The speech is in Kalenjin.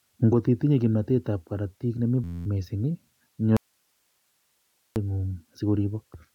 Kot itinye kimtotet ab korotik nemi missing nyolu ndeng'ung asikoribok